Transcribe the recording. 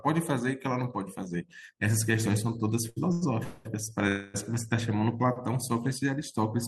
pode fazer e que ela não pode fazer. Essas questões são todas filosóficas. Parece que você está chamando Platão, Sócrates e Aristóteles